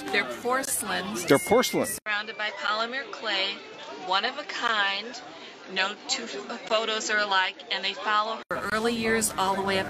They're porcelain. They're porcelain. Surrounded by polymer clay, one of a kind. No two photos are alike, and they follow her early years all the way up